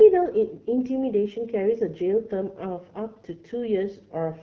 criminal in intimidation carries a jail term of up to two years or a